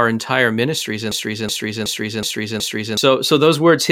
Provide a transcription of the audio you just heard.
entire ministries and so, so those words hit